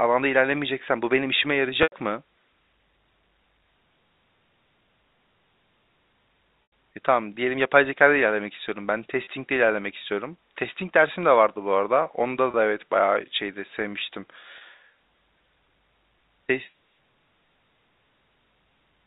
alanda ilerlemeyeceksem bu benim işime yarayacak mı? E tamam diyelim yapay zekada ilerlemek istiyorum. Ben testing'de ilerlemek istiyorum. Testing dersim de vardı bu arada. Onda da evet bayağı şeydi sevmiştim. Test